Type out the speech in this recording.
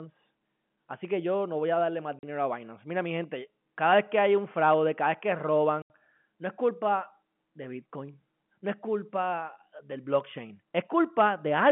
así que yo no voy a darle más dinero a Binance. Mira, mi gente, cada vez que hay un fraude, cada vez que roban, no es culpa de Bitcoin no es culpa del blockchain, es culpa de